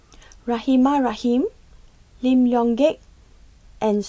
Rahimah Rahim Lim Leong Geok and